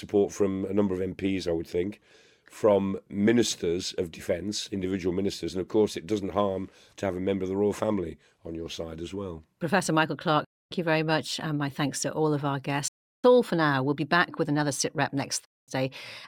support from a number of MPs, I would think from ministers of defence, individual ministers, and of course it doesn't harm to have a member of the royal family on your side as well. Professor Michael Clarke, you very much, and my thanks to all of our guests. all for now. We'll be back with another SITREP next Thursday.